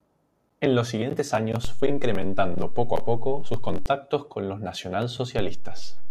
En los siguientes años fue incrementando poco a poco sus contactos con los nacionalsocialistas.